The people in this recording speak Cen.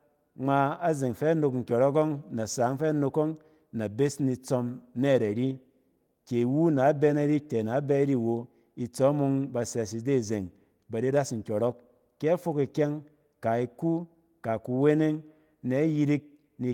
nkyɔrɔk yɔng, nasa yɔng fɛ a nok yɔng na bes mitsɔm ayɛt ari, ke iwu na bɛ ari ken a bɛ ari awo, itsɔm yɔng ba ses id azen ba di vas nkyɔrɔk, ke a fok ikyɛng, ke iku ke kuwɛnɛng na yirik ni